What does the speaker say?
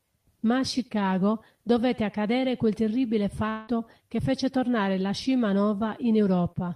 Ma a Chicago dovette accadere quel terribile fatto che fece tornare la Scimanova in Europa.